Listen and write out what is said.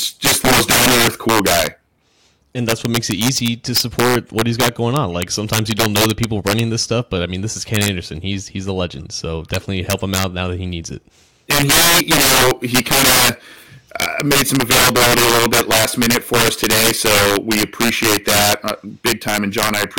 just the most down to earth, cool guy. And that's what makes it easy to support what he's got going on. Like sometimes you don't know the people running this stuff, but I mean, this is Ken Anderson. He's he's a legend. So definitely help him out now that he needs it. And he, you know, he kind of uh, made some availability a little bit last minute for us today, so we appreciate that uh, big time. And John, I